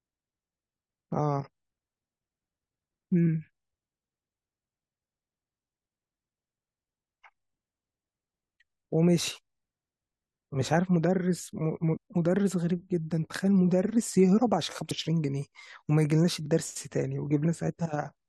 اه امم وماشي مش عارف مدرس م م مدرس غريب جدا تخيل مدرس يهرب عشان 25 جنيه وما يجيلناش الدرس تاني ويجيب لنا ساعتها